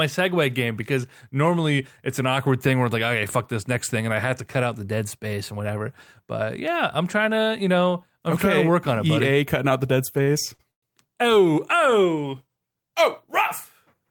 my segue game because normally it's an awkward thing where it's like, okay, fuck this next thing, and I have to cut out the dead space and whatever. But yeah, I'm trying to, you know, I'm okay, trying to work on it. Buddy. EA cutting out the dead space. Oh, oh, oh, rough.